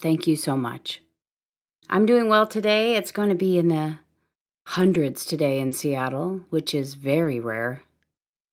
thank you so much. I'm doing well today. It's going to be in the hundreds today in Seattle, which is very rare.